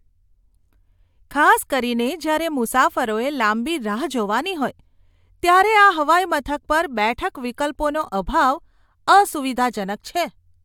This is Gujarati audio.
ખાસ કરીને જ્યારે મુસાફરોએ લાંબી રાહ જોવાની હોય ત્યારે આ હવાઈમથક પર બેઠક વિકલ્પોનો અભાવ અસુવિધાજનક છે.